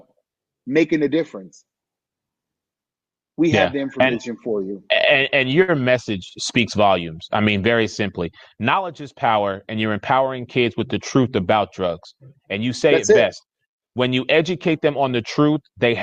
making a difference, we yeah. have the information and, for you. And, and, your message speaks volumes. I mean, very simply, knowledge is power, and you're empowering kids with the truth about drugs. And you say it, it best when you educate them on the truth, they